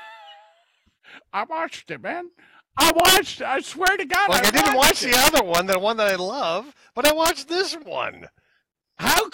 I watched it, man. I watched. I swear to God, like I, I didn't watch it. the other one, the one that I love, but I watched this one. How